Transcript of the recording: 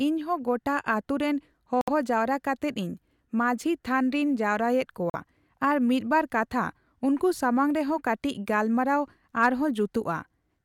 ᱤᱧᱦᱚᱸ ᱜᱚᱴᱟ ᱟᱹᱛᱩ ᱨᱮᱱ ᱦᱚᱦᱚ ᱡᱟᱣᱨᱟ ᱠᱟᱛᱮᱫ ᱤᱧ ᱢᱟᱺᱡᱷᱤ ᱛᱷᱟᱱ ᱨᱤᱧ ᱡᱟᱣᱨᱟᱭᱮᱫ ᱠᱚᱣᱟ ᱟᱨ ᱢᱤᱫ ᱵᱟᱨ ᱠᱟᱛᱷᱟ ᱩᱱᱠᱩ ᱥᱟᱢᱟᱝ ᱨᱮᱦᱚᱸ ᱠᱟᱴᱤᱪ ᱜᱟᱞᱢᱟᱨᱟᱣ ᱟᱨᱦᱚᱸ ᱡᱩᱛᱩᱜᱼᱟ᱾